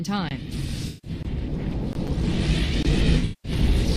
time.